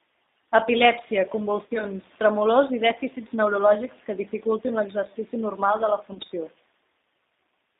Epilèpsia, convulsions, tremolors i dèficits neurològics que dificultin l'exercici normal de la funció.